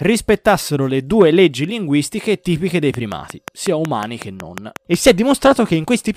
rispettassero le due leggi linguistiche tipiche dei primati, sia umani che non. E si è dimostrato che in questi